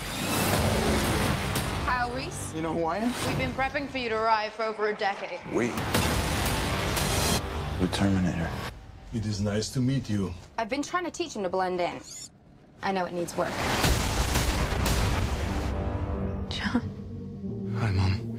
you know who I am? We've been prepping for you to arrive for over a decade. We? The Terminator. It is nice to meet you. I've been trying to teach him to blend in. I know it needs work. John. Hi, Mom.